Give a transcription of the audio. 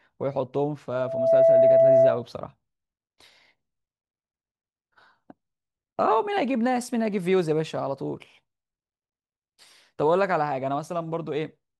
ويحطوهم في في مسلسل دي كانت لذيذه قوي بصراحه اه مين هيجيب ناس مين هيجيب فيوز يا باشا على طول طب اقول لك على حاجه انا مثلا برضو ايه